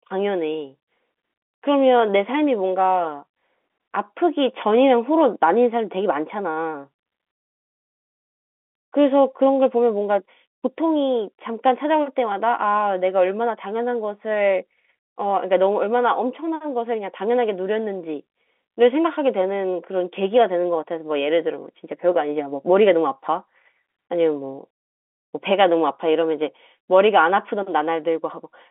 당연해. 그러면 내 삶이 뭔가 아프기 전이랑 후로 나뉜 사람이 되게 많잖아. 그래서 그런 걸 보면 뭔가 고통이 잠깐 찾아올 때마다 아, 내가 얼마나 당연한 것을, 어, 그러니까 너무 얼마나 엄청난 것을 그냥 당연하게 누렸는지. 를 생각하게 되는 그런 계기가 되는 것 같아서 뭐 예를 들어 뭐 진짜 별거 아니지만 뭐 머리가 너무 아파 아니면 뭐 뭐 배가 너무 아파 이러면 이제 머리가 안 아프던 나날들과 하고